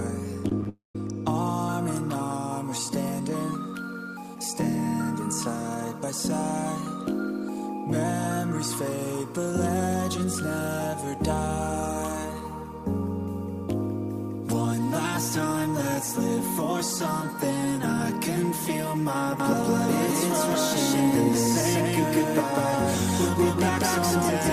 Arm in arm, we're standing, standing side by side. Memories fade, but legends never die. let's live for something I can feel my blood, it's rushing This ain't goodbye, we'll be back someday